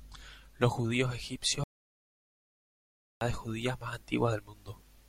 Los judíos egipcios judías más antiguas del Mundo.